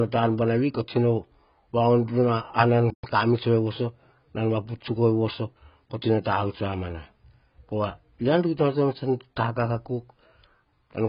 onoto ar buanavi, ko tsino va onoto na, ar nan kamits ove voso, nan vaputs tsuk ove voso, ko tsino tavuts va mana. Ean to kita onoto nom, tsan takak akuk, ka